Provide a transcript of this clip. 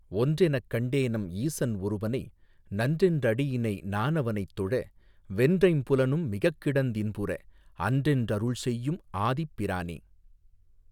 ஒன்றெனக் கண்டேனெம் ஈசன் ஒருவனை நன்றென்றடியிணை நானவனைத்தொழ வென்றைம் புலனும் மிகக்கிடந் தின்புற அன்றென்றருள்செய்யும் ஆதிப் பிரானே.